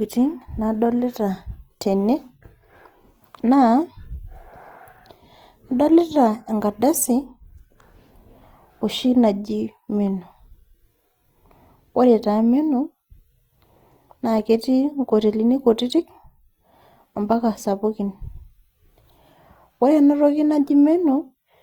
intokitin nadolita tene naa adolita enkardasi, ohi naji menu, ore taa emenu, naa ketii inkotelini kutitik ompaka isapukin. Ore ena toki naji emenu,